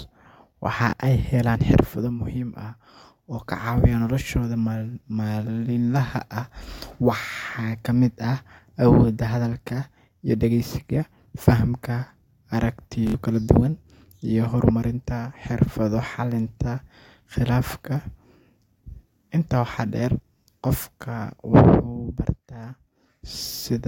waxaa ay helaan xirfado muhiim ah oo ka caawiya noloshooda maalinlaha ah. Waxaa ka mid ah awoodda hadalka iyo dhageysiga, fahamka aragtiyo kala duwan, iyo horumarinta xirfadda xalinta khilaafaadka. Intaa waxaa dheer, qofka wuxuu bartaa sida